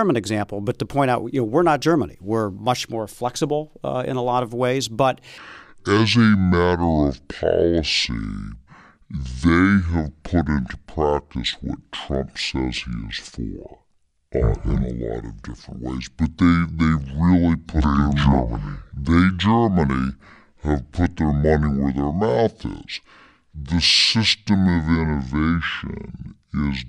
German example, but to point out, you know, we're not Germany. We're much more flexible uh, in a lot of ways, but as a matter of policy, they have put into practice what Trump says he is for uh, mm-hmm. in a lot of different ways. But they they really put they their Germany mo- they Germany have put their money where their mouth is. The system of innovation is